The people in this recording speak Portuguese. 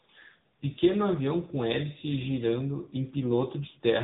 Pequeno avião com hélice girando em piloto de terra